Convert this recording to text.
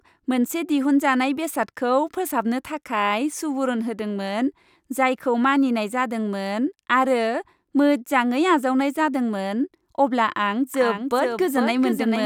मोनसे दिहुनजानाय बेसादखौ फोसाबनो थाखाय सुबुरुन होदोंमोन, जायखौ मानिनाय जादोंमोन आरो मोजाङै आजावनाय जादोंमोन, अब्ला आं जोबोद गोजोन्नाय मोन्दोंमोन।